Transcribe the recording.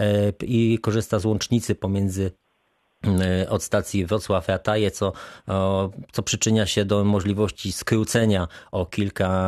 e, i korzysta z łącznicy pomiędzy mm, e, od stacji Wrocław Rataje, co, co przyczynia się do możliwości skrócenia o kilka,